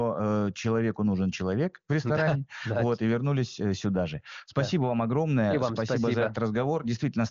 э, человеку нужен человек в ресторане. Да, вот, да. и вернулись э, сюда же. Спасибо да. вам огромное. И вам спасибо, спасибо за этот разговор. Действительно